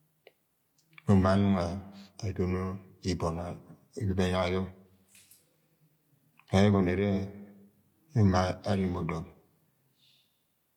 emo ma anung adono ibọn am wangẹ ẹgọnọ ẹrẹ ema- areme ọdọm